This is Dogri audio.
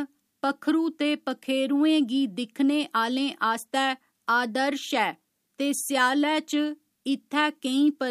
पक्खरू ते पक्खेेरुएं गी दिक्खने आह्‌लें आस्तै आदर्श ऐ ते स्यालै च इत्थै केईं